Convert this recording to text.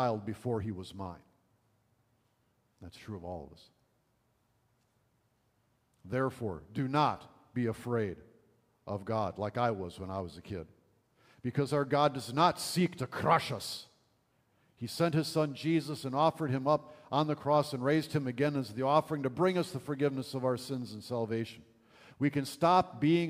child before he was mine. That's true of all of us. Therefore, do not be afraid of God like I was when I was a kid because our God does not seek to crush us. He sent his son Jesus and offered him up on the cross and raised him again as the offering to bring us the forgiveness of our sins and salvation. We can stop being